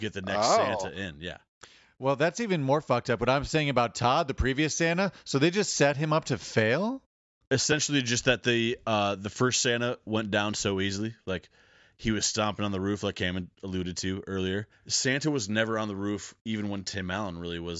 get the next oh. Santa in. Yeah. Well, that's even more fucked up. What I'm saying about Todd, the previous Santa, so they just set him up to fail. Essentially, just that the uh, the first Santa went down so easily, like he was stomping on the roof, like Hammond alluded to earlier. Santa was never on the roof, even when Tim Allen really was